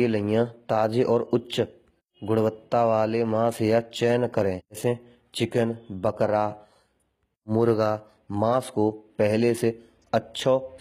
लिए ताजे और उच्च गुणवत्ता वाले मांस या चयन करें। चिकन, बकरा, मुर्गा, मांस को पहिले से अछो